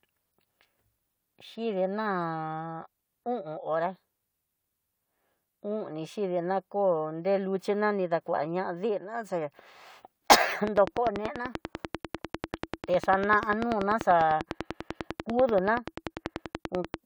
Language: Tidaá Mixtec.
Xhidina o'on hora oni xhinina ko nreluxhina ni dakuña diina, sé ¡ejem! Dokonina dexana nona xa muduna